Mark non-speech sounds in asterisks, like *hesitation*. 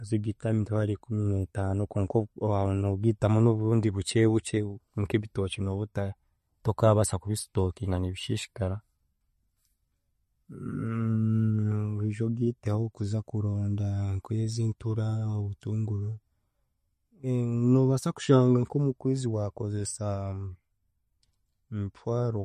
okazigiita aha mitwaro ikumineetaano konka aho noogiitaamu n'obundi bukye bukye nk'ebitookye nooba ota tokaabaasa kubisitookinga nibishiishikara *hesitation* oije ogiiteho okuza kuronda nk'ezo entura obutura, obutunguru noobaasa kushanga nk'omu kwezi waakozesa emitwaro